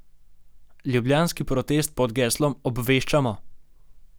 Ljubljanski protest pod geslom Obveščamo!